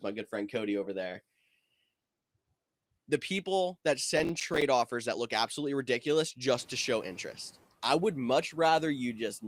my good friend Cody over there. The people that send trade offers that look absolutely ridiculous just to show interest. I would much rather you just